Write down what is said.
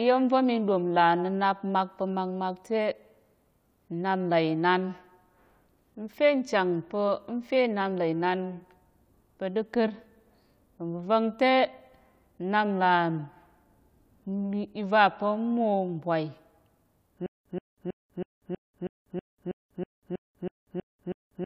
iya̱m mi ɗom nlà nnənap mak pa̱ makmak te, nnap nlà inan, n fe nchang pa̱ n fe nnap nlà inan pa̱ ɗəkər, nvəva̱ng te. nnap nlà i va pa̱ m mwo mbwai